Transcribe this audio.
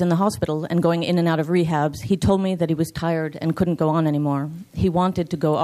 in the hospital and going in and out of rehabs, he told me that he was tired and couldn't go on anymore. He wanted to go